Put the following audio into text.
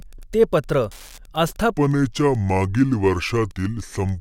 ते पत्र, अस्थापनेच्या मागील वर्षातील